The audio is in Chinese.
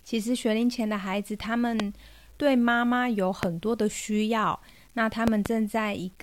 其实学龄前的孩子他们对妈妈有很多的需要。那他们正在一